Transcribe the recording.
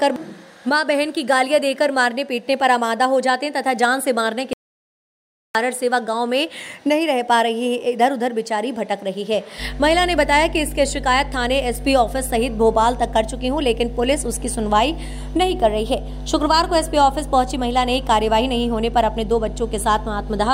मां बहन की गालियां देकर मारने पीटने पर आमादा हो जाते हैं तथा जान से मारने की कारण सेवा गाँव में नहीं रह पा रही है इधर उधर बेचारी भटक रही है महिला ने बताया कि इसके शिकायत थाने एसपी ऑफिस सहित भोपाल तक कर चुकी हूँ लेकिन पुलिस उसकी सुनवाई नहीं कर रही है शुक्रवार को एस ऑफिस पहुंची महिला ने कार्यवाही नहीं होने पर अपने दो बच्चों के साथ आत्मदाह